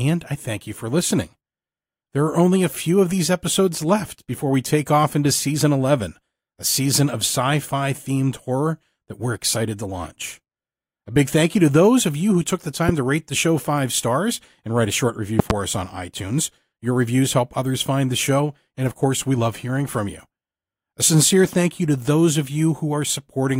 and I thank you for listening. There are only a few of these episodes left before we take off into season 11, a season of sci fi themed horror that we're excited to launch. A big thank you to those of you who took the time to rate the show five stars and write a short review for us on iTunes. Your reviews help others find the show, and of course, we love hearing from you. A sincere thank you to those of you who are supporting